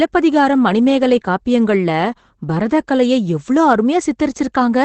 சிலப்பதிகாரம், மணிமேகலை காப்பியங்கள்ள பரதக்கலையை எவ்ளோ அருமையா சித்தரிச்சிருக்காங்க...